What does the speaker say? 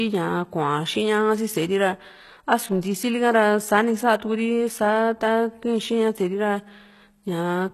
ña kua xiña ka si sée ri ra a´su ntisili ka ra sa sani sá tukuri s´a ta kii xiña sée ri ra ña